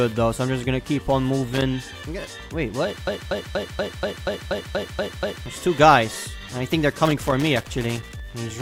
good though, so I'm just gonna keep on moving. Wait, what? There's two guys. I think they're coming for me actually. He's